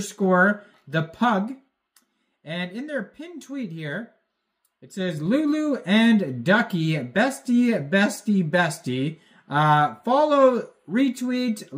underscore the pug. And in their pin tweet here, it says Loulou and Ducky, bestie, bestie, bestie. Uh, follow retweet,